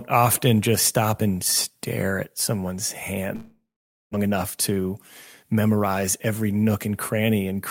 often just stop and stare at someone's hands enough to memorize every nook and cranny and